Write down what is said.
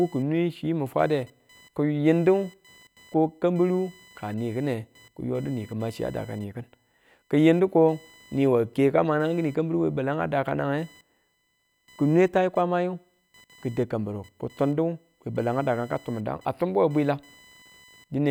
wu ki nwe chi mi fwade ki yindu ko kambiru ka kine kiyodu ni kima chiya a daka ni, ki̱n ku yindu ko niya ke ka nanang kini kambiru we baleng a dakanange ki nwe tai kwamye ki dau kambiru ki tundu we bale a dakanang ka tummi daange a tunbuwe bwila